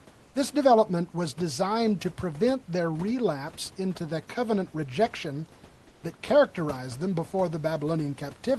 This development was designed to prevent their relapse into the covenant rejection that characterized them before the Babylonian captivity,